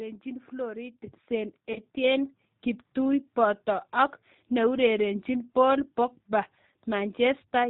Florentin St Etienne kiptui botoi ak neurerenjin Paul Pogba Manchester